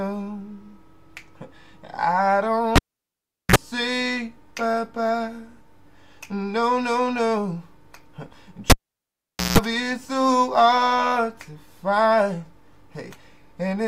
I don't say bye bye. No, no, no. is so hard to find. Hey, and